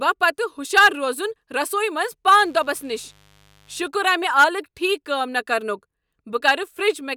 پتۍ ہشار روزُن رسویی منٛزپاں دۄبس نش، شٗكر امہِ آلٕكۍ ٹھیكھ كٲم نہٕ كرنُک ! بہ کرٕ فرج